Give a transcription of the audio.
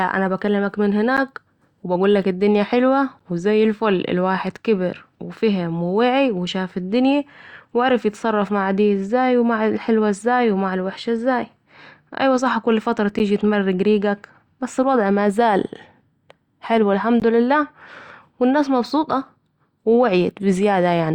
لأ أنا بكلمك من هناك و بقولك الدنيا حلوه و زي الفل الواحد كبر و فهم و وعي و شاف الدنيا وعرف يتصرف مع دي ازاي و مع الحلوه ازاي و مع الوحشية ازاي ايوة صح كل فترة تيجي تمرق ريقك بس الوضع مازال حلو الحمدلله ، و الناس مبسوطه و وعي بزيادة يعني